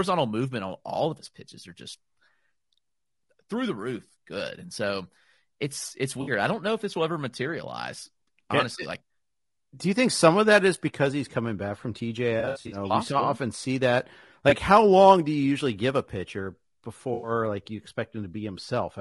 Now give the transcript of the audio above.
horizontal movement on all of his pitches are just through the roof good. And so it's, it's weird. I don't know if this will ever materialize honestly. Yeah. Like, do you think some of that is because he's coming back from TJS? You know, we so often see that. Like, how long do you usually give a pitcher before like you expect him to be himself